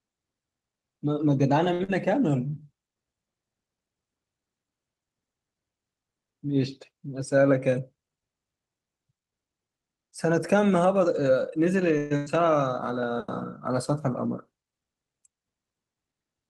ما ما جدعانة منك يعني ولا إيه؟ ماشي أسألك أنا سنة كم هبط آه، نزل الإنسان على على سطح القمر؟